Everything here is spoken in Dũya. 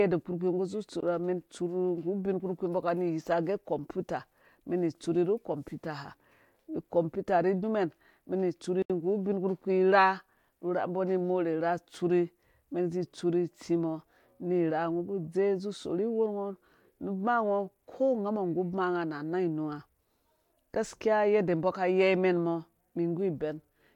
yenda kpurkpi ungo ku uzu utsuri uman itsuri nggu ubin. kpurkpi umbɔ aka ni iyis ugɛ computer umɛn ni itsuri ru u computer ha ucomputer ri idumɛn umɛn ni itsuri nggu ubin kpurkpi ura umbɔ ani imore ura atsuri umɛn izi itsuri itsi mɔ ni irha ungo udze uzi usorhi iyorngo nu uba ngo ko ungamɔ nggu uba nga nu anang inungo gaskiya yede umbɔ aka ayei umɛn mɔ umum igu ibɛn